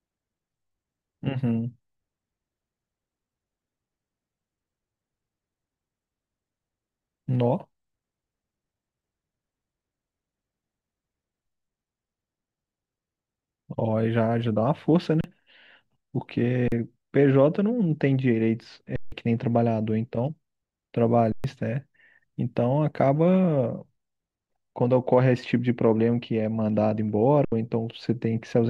Uhum. Nó, ó, aí já, já dá uma força, né? Porque PJ não não tem direitos é, que nem trabalhador, então, trabalhista, é. Então acaba, quando ocorre esse tipo de problema que é mandado embora, ou então você tem que se